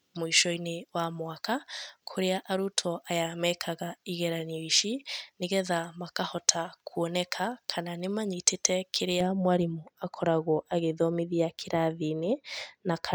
mũico-inĩ wa mwaka, kũrĩa arutwo aya mekaga igeranio ici, nĩgetha makahota kuoneka kana nĩ manyitĩte kĩrĩa mwarimũ akoragwo agĩthomithia kĩrathi-inĩ na